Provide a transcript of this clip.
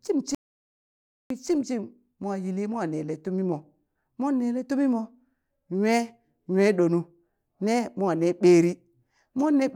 shimshim shimshim mo yili mo nele tumimo mon nele tumimo nwe nwe ɗonu ne mo ne ɓeri monne